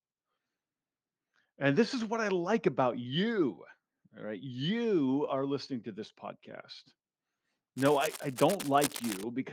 And this is what I like about you. All right. You are listening to this podcast. No, I, I don't like you because